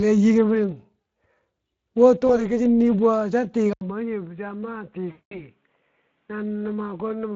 yanyiken firen mo bituli muki mun yi bwa mwan tikan banjigebo cha ma tikali na numako